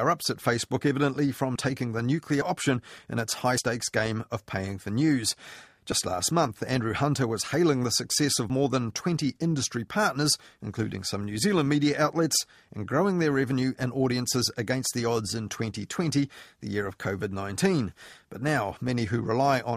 ups at Facebook, evidently, from taking the nuclear option in its high stakes game of paying for news. Just last month, Andrew Hunter was hailing the success of more than 20 industry partners, including some New Zealand media outlets, in growing their revenue and audiences against the odds in 2020, the year of COVID 19. But now, many who rely on